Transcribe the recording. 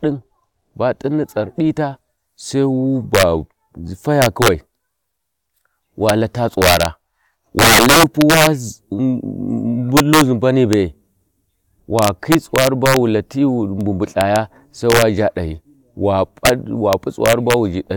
dun ba tinni tsarɓita sai wu uu ba fa kuwai wa lata tsuwara wa lai pu wa mbani be’e wa khiyi tsuwari ba latti wu mbunmu lthaya sai wa zha dahi wa pu tsuwati bawa zhi